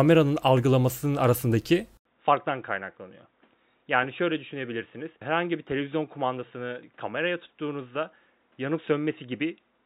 kameranın algılamasının arasındaki farktan kaynaklanıyor. Yani şöyle düşünebilirsiniz. Herhangi bir televizyon kumandasını kameraya tuttuğunuzda yanıp sönmesi gibi